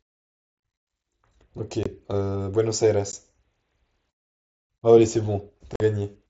Ok, euh, Buenos Aires. Ah, allez, c'est bon. T'as gagné.